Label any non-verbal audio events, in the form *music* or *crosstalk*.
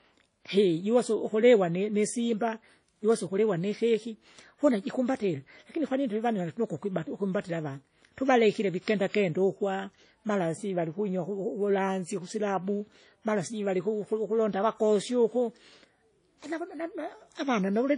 *hesitation* jiwesa ukuliwa in- nisimba, iwesa ukuliwa niheki, uvona jikumbatile, lakini kwanini tulivanila nukukwa ibata ukumbatila avana. Tuvalekire vikenda kenda ukwa, mara si valikwinya uku- uvulanzi kusilabu, mara sijui valikuku ukulonda avakosi uko, anakuno namna avana naulinavo